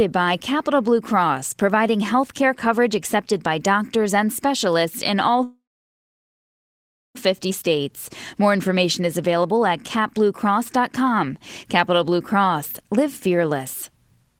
by Capital Blue Cross, providing health care coverage accepted by doctors and specialists in all 50 states. More information is available at capbluecross.com. Capital Blue Cross, live fearless.